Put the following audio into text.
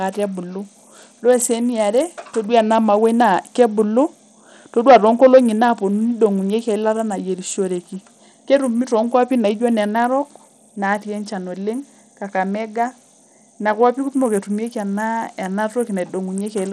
ebulu ore eniare tadua enamauai na kebulu todua tonkolongi naponu nidongunyieki eilata nayierishoreki ketumi tonkwapi naijo ne narok natii enchan oleng, kakamega nkwapi kumok etumieki enatoki naidongieki